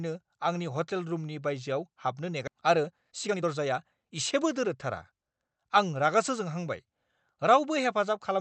आंनि हटेल रुमनि बायजोआव हाबनो नेगासिनो आरो सिगांनि दरजाया इसेबो दोरोदथारा! आं रागासो जोंहांबाय, रावबो हेफाजाब